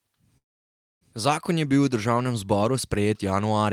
Zakon je bil v državnem zboru sprejet januarja.